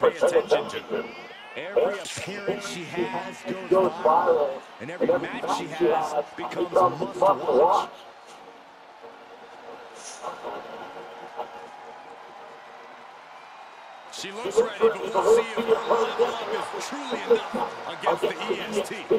pay attention to. Every appearance she has goes viral, and every match she has becomes a must-watch. She looks ready, but we'll see if her level up is truly enough against the